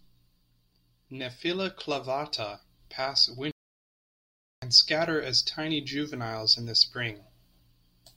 "Nephila clavata" pass winter and scatter as tiny juveniles in the spring.